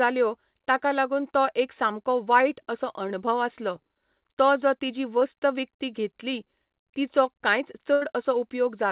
जाल्यो ताका लागून तो एक सामको वायट असो अणभव आसलो. तो जो तीजी वस्त विकत घेतली तिचो कांयच चड असो उपयोग